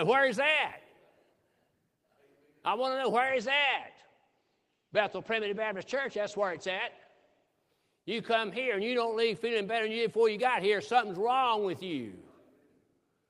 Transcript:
where is that? I want to know where is that? Bethel Primitive Baptist Church, that's where it's at. You come here and you don't leave feeling better than you did before you got here, something's wrong with you.